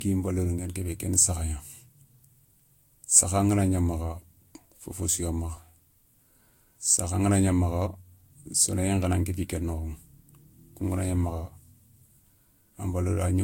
yonkin valeur ngueni kebe kéni saha gna, saha ngana gna makha fofo souya makha, saha ngana gna makha sonoyé nkhana kéfi ké nokho kounganagna makha an golé a